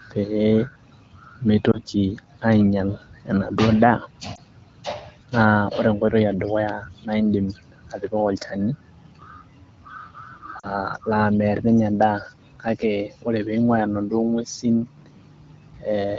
pee mitoki aing'ial enaduoo daa. naa ore enkoitoi edukuya idim atipika olchani laaa meer ninye edaa, kake ore pee ing'uaya inaduoo duo ng'uesin